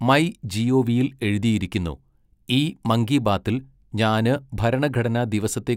my ജിഒവിയിൽ എഴുതിയിരിക്കുന്നു, ഈ മൻ കീ ബാത്തിൽ ഞാന് ഭരണഘടനാ ദിവസത്തെക്കുറിച്ച്